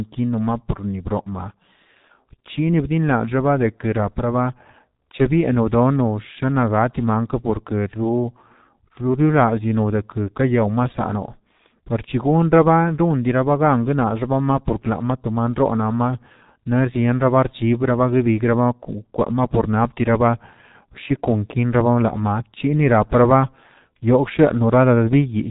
aporni borma, bchinilarama guerapraba chebienodono shanagatimank' gor keru, yoruradiza deke eyaw masano, parchi gonraba rindigonaba agnaxbama porke mato manronaꞌa, naꞌ siembra marchibrani denigraba kwakwa na korman kiraba, chini paraba yogꞌxee noradabiyi